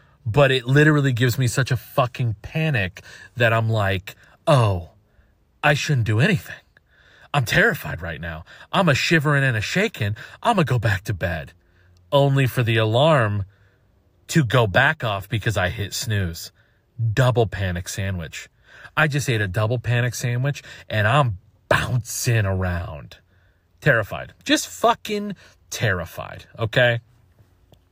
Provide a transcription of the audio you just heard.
but it literally gives me such a fucking panic that I'm like, oh, I shouldn't do anything. I'm terrified right now. I'm a shivering and a shaking. I'm gonna go back to bed. Only for the alarm to go back off because I hit snooze. Double panic sandwich. I just ate a double panic sandwich and I'm bouncing around. Terrified. Just fucking terrified, okay?